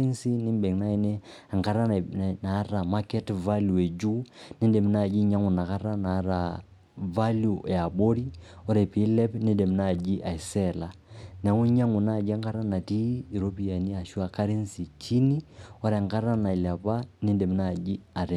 currency niindim naai enkata naata value ejuu niindim naaji ainyang'u inakata inaata value e abori, ore tenilep niindim naaji aiseela. Neeku inyang'u naaji enkata natii iropiyiani ashu currency chini ore enkata nailepa niindim naaji